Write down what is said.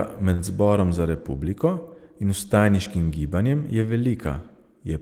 med Zborom za republiko in vstajniškim gibanjem je velika, je